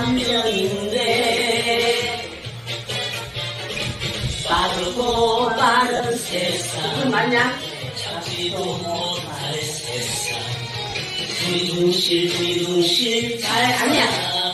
병인데 다르고 빠른 세상 맞냐? 찾지도 못할 세상 뒤둥실 뒤둥실 잘 아니야